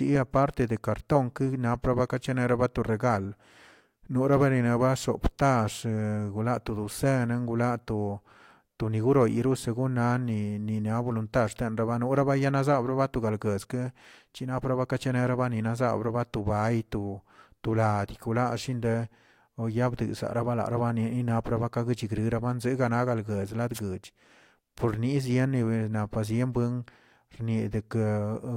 chi aparte de karton ke pagma regal norarebuenini baso taxee la to dosenen wlato tonigyuro yosek wnani nia voluntad xteabuen xyawene zabroo to gal gusekeꞌ chinabro kasene ke zrawro to bay to to lagd shinladi nde oyabdes salnabara warabara nepabrakachi neranbazegana galguez galguch por nizə yane ver aasienbuen xni deke